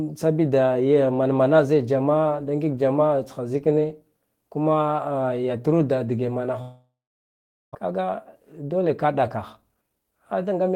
boda mana mana ze jama'a da ngik jama'a tskha zikne kuma yatrudge managho kaga dole ka ɗakagh a dan nga ba